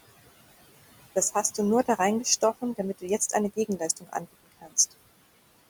Das hast du nur da reingestochen, damit du jetzt eine Gegenleistung anbieten kannst!